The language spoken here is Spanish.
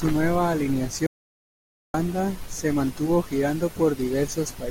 su nueva alineación, banda se mantuvo girando por diversos países.